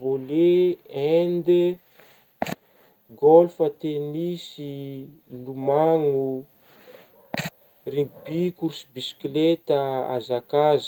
voley, hand, golf ,tennis, lomagno, rugby, course bisikileta, hazakazaka,